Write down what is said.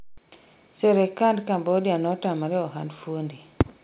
serekand Cambodia notamre ohand fuonde